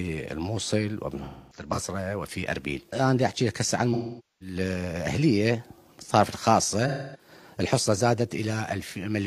في الموصل ومحافظه البصره وفي اربيل. انا بدي احكي لك عن الاهليه، المصارف الخاصه الحصه زادت الى مليونين